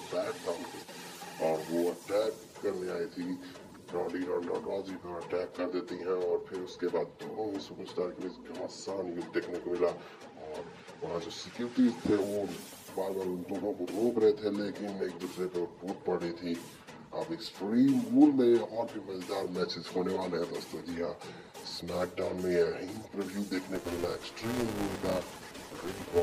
bat था और वो अटैक करने आई थी ब्रॉडीन और डॉजी पर अटैक कर देती हैं और फिर उसके बाद दोनों तो स्टार के बीच घमासान युद्ध देखने को मिला और वहाँ जो सिक्योरिटीज थे वो बार बार उन दोनों को रोक रहे थे लेकिन एक दूसरे पर फूट पड़ रही थी अब एक्सट्रीम वूल में और भी मज़ेदार मैचेस होने वाले हैं दोस्तों जी हाँ स्मैकडाउन में यह रिव्यू देखने को मिला एक्सट्रीम वूल का